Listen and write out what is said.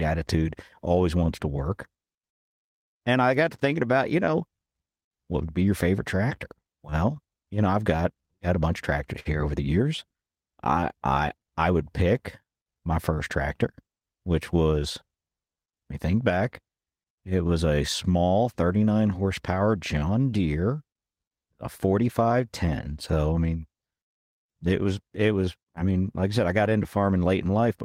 attitude. Always wants to work. And I got to thinking about, you know, what would be your favorite tractor? Well, you know, I've got had a bunch of tractors here over the years. I I I would pick my first tractor, which was let me think back. It was a small 39 horsepower John Deere, a 4510. So I mean, it was it was I mean, like I said, I got into farming late in life, but